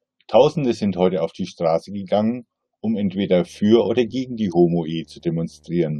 Tausende sind heute auf die Straße gegangen, um entweder für oder gegen die Homoehe zu demonstrieren.